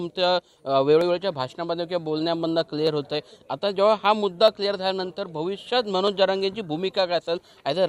तुमच्या वेळोवेळच्या भाषणामध्ये किंवा बोलण्यामधनं क्लिअर होत आहे आता जेव्हा हा मुद्दा क्लिअर झाल्यानंतर भविष्यात मनोज जरांगेंची भूमिका काय असेल ॲज अ